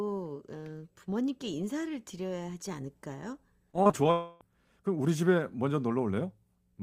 어, 부모님께 인사를 드려야 하지 않을까요? 어, 좋아요. 그럼 우리 집에 먼저 놀러 올래요?